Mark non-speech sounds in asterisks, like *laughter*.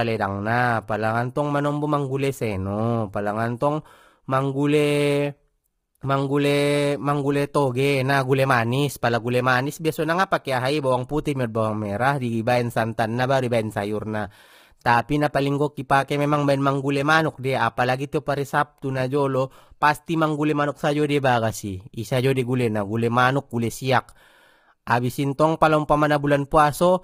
baledang na pala ngantong manombo manggule seno pala ngantong manggule *hesitation* manggule-manggule toge na gule manis pala gule manis biasona ngapake aha i bawang putih mei dot bawang merah i baen santan na baru i baen sayurna tapi na paling gok i pake memang baen manggule manuk dei apalagi tiop ari sabtu na jolo pasti manggule manuk sajo dei i bagas i i sajo dei gulena gule manuk gule siak abis ntong pala umpamana bulan puaso.